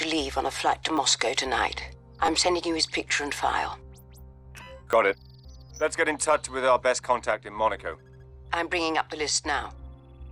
to leave on a flight to Moscow tonight. I'm sending you his picture and file. Got it. Let's get in touch with our best contact in Monaco. I'm bringing up the list now.